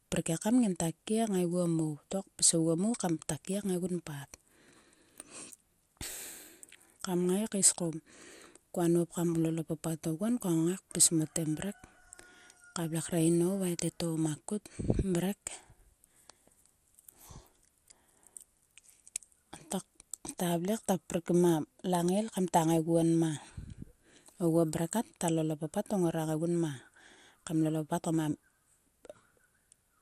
Prik ekam nginta kie ngaiguo mou. To pis oguo mou kamta kie ngaigun pat. Kam ngai kais ko koa nop kam lol o papat oguon koa ngai kpis mote mrek. Ka vle kre inou va e titou makut mrek. Takta vle kta prik ma langail kam kta ngaiguon ma lol o papat ma